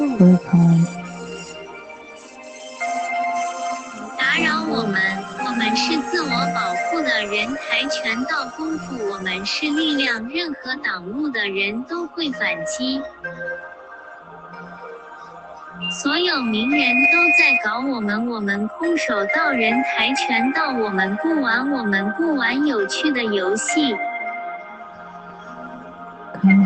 Work hard. 打扰我们，我们是自我保护的人，跆拳道功夫，我们是力量，任何挡路的人都会反击。所有名人都在搞我们，我们空手道人、跆拳道，我们不玩，我们不玩有趣的游戏。咖